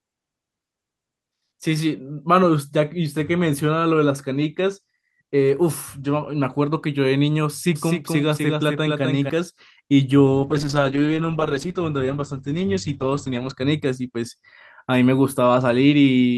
Sí, sí, mano, us- ya, que- y usted que menciona lo de las canicas, eh, uf, yo me acuerdo que yo de niño sí, com- sí gasté plata en canicas y yo, pues, o sea, yo vivía en un barrecito donde habían bastantes niños y todos teníamos canicas y pues a mí me gustaba salir